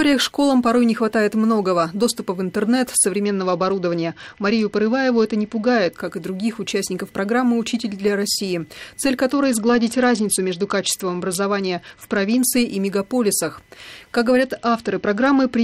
школам порой не хватает многого – доступа в интернет, современного оборудования. Марию Порываеву это не пугает, как и других участников программы «Учитель для России», цель которой – сгладить разницу между качеством образования в провинции и мегаполисах. Как говорят авторы программы,